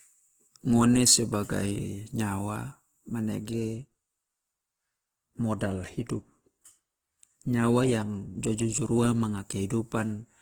ngone sebagai nyawa manege modal hidup, nyawa yang jo jujur ua manga kehidupan